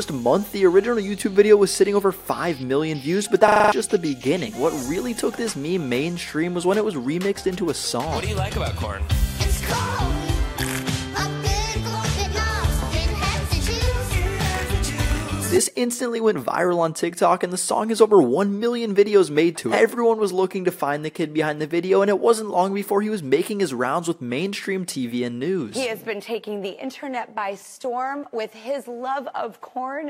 month, the original YouTube video was sitting over 5 million views, but that just the beginning. What really took this meme mainstream was when it was remixed into a song. What do you like about corn? This instantly went viral on TikTok and the song has over 1 million videos made to it. Everyone was looking to find the kid behind the video and it wasn't long before he was making his rounds with mainstream TV and news. He has been taking the internet by storm with his love of corn